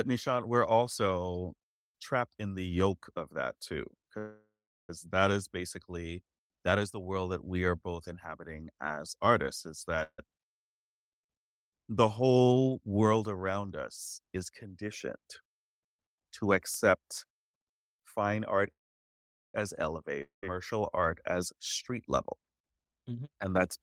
nishant we're also trapped in the yoke of that too because that is basically that is the world that we are both inhabiting as artists is that the whole world around us is conditioned to accept fine art as elevated commercial art as street level. Mm-hmm. And that's